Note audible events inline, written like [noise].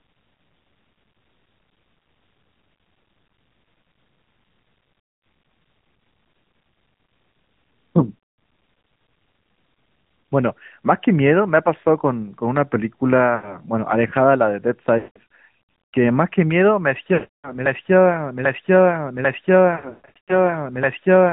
[clears throat] Mm. Bueno, más que miedo, me ha pasado con, con una película, bueno, alejada de la de Dead Silence. que más que miedo me hacía, me